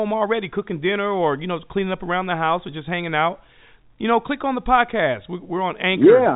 already cooking dinner or you know cleaning up around the house or just hanging out. You know, click on the podcast. We, are on Anchor. Yeah.